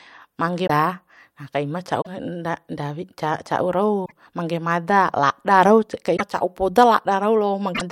mangge mada na ka ima cau nda ndawi ca'u rau mangge mada lada rau ka ima ca'u poda lada rau lo mangge mada